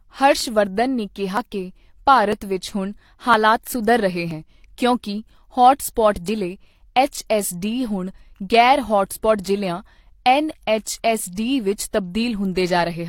ਹਰਸ਼ ਵਰਧਨ ਨੇ ਕਿਹਾ ਕਿ ਭਾਰਤ ਵਿੱਚ ਹੁਣ ਹਾਲਤ ਸੁਧਰ ਰਹੀ ਹੈ ਕਿਉਂਕਿ ਹੌਟ ਸਪੌਟ ਜ਼ਿਲ੍ਹੇ ਐੱਚਐੱਸਡੀ ਹੁਣ ਗ਼ੈਰ ਹੌਟ ਸਪੌਟ ਜ਼ਿਲ੍ਹਿਆਂ ਐੱਨਐੱਚਐੱਸਡੀ ਵਿੱਚ ਤਬਦੀਲ ਹੁੰਦੇ ਜਾ ਰਹੇ